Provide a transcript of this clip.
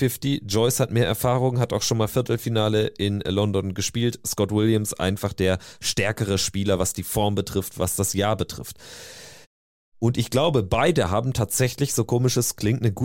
Joyce hat mehr Erfahrung, hat auch schon mal Viertelfinale in London gespielt. Scott Williams einfach der stärkere Spieler, was die Form betrifft, was das Jahr betrifft. Und ich glaube, beide haben tatsächlich, so komisch es klingt, eine gute